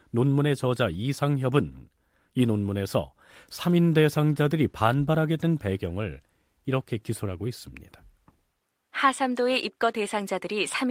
논문의 저자 이상협은 이 논문에서 3인 대상자들이 반발하게 된 배경을 이렇게 기소하고 있습니다. 하삼도의 입거 대상자들이 3인에